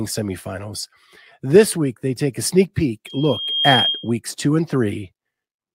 semifinals. This week, they take a sneak peek look at weeks two and three.